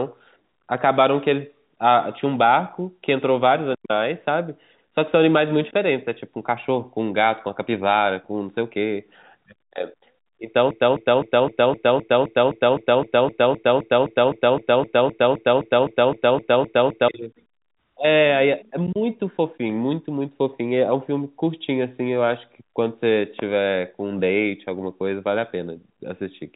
acabaram que eles. Ah, tinha um barco que entrou vários animais, sabe? Só que são animais muito diferentes. É tipo um cachorro com um gato, com uma capivara, com não sei o quê. Então quê. É, aí é é muito fofinho, muito, muito fofinho. É um filme curtinho, assim, eu acho que quando você tiver com um date, alguma coisa, vale a pena assistir,